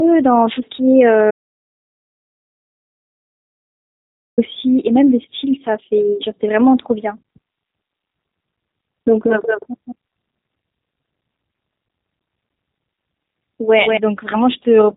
peu dans tout ce qui est euh, aussi, et même le style, ça fait, genre, c'est vraiment trop bien. Donc, euh, ouais, donc vraiment, je te